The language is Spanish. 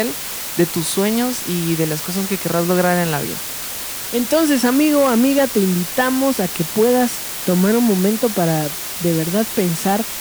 Él, de tus sueños y de las cosas que querrás lograr en la vida. Entonces, amigo, amiga, te invitamos a que puedas tomar un momento para de verdad pensar